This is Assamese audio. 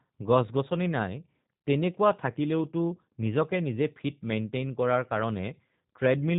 গছ-গছনি নাই তেনেকুৱা থাকিলেওতো নিজকে নিজে ফিট মেইনটেইন কৰাৰ কাৰণে ট্ৰেডমিলটো